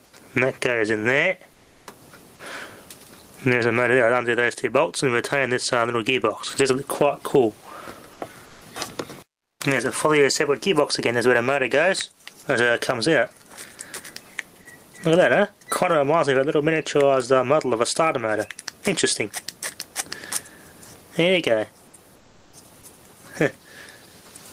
And that goes in there. And there's a motor there. I'll undo those two bolts and retain this uh, little gearbox. This is quite cool. And there's a fully separate gearbox again. There's where the motor goes as it uh, comes out. Look at that, huh? Connor reminds me of a little miniaturised model of a starter motor. Interesting. There you go.